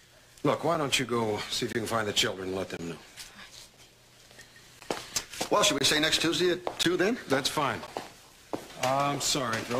Look, why don't you go see if you can find the children and let them know. Well, should we say next Tuesday at 2 then? That's fine. I'm sorry, Phil,